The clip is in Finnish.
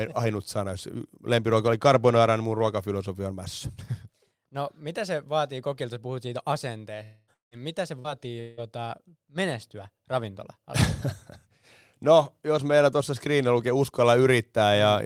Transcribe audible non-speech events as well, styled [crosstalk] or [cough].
ainut sana. Jos lempiruoka oli carbonara, niin mun ruokafilosofia on mässy. No mitä se vaatii kokilta, puhut siitä asenteesta, niin mitä se vaatii tota, menestyä ravintola [laughs] No, jos meillä tuossa screen lukee uskalla yrittää ja,